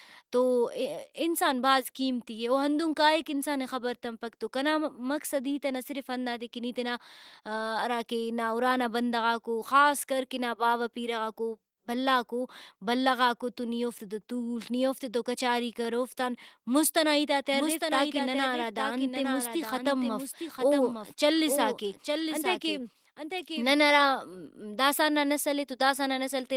تو انسان بھاز قیمتی اے او ہندن کائک انسان ئے خبر تمپک تو کنا مقصد ہیت ئنا صرف ہندادے کہ نی تینا ہراکہ نا اُرانا بندغاکو خاصکر کہ نا باوہ پیرہ غاکو بھلا کو بلہ غاکو تو نی اوفتے تو تول نی اوفتے تو کچاری کر اوفتان مُست ئنا ہیتاتے ہرف تاکہ ننا ہرا دا انتے مُستی ختم مف۔ او چلسا کے انتئے کہ نن ہرا داسہ نا نسل اے تو داسہ نا نسل